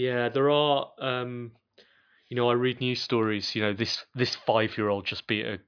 Yeah, there are. Um, you know, I read news stories. You know, this this five year old just beat a